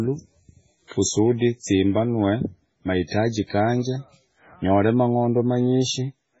kusudi zambanue mahitaji ganje nyore mong’ondo manyishi